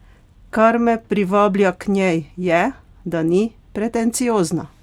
Kar me privablja k njej je, da ni pretenciozna.